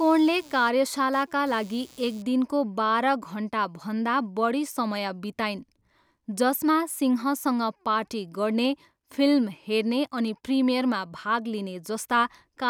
कार्यशालाका लागि एक दिनको बाह्र घन्टाभन्दा बढी समय बिताइन्, जसमा सिंहसँग पार्टी गर्ने, फिल्म हेर्ने अनि प्रिमियरमा भाग लिने जस्ता